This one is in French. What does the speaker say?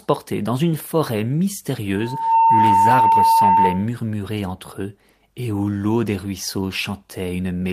transportée dans une forêt mystérieuse où les arbres semblaient murmurer entre eux et où l'eau des ruisseaux chantait une